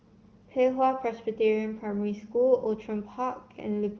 Pei Hwa Presbyterian Primary School Outram Park and Lippo